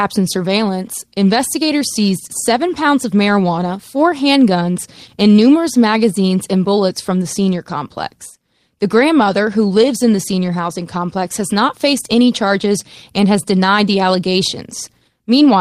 and surveillance, investigators seized seven pounds of marijuana, four handguns, and numerous magazines and bullets from the senior complex. The grandmother, who lives in the senior housing complex, has not faced any charges and has denied the allegations. Meanwhile,